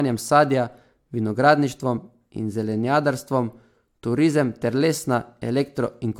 sadja, vinogradništvom in zelenjadarstvom, turizem ter lesna, elektro in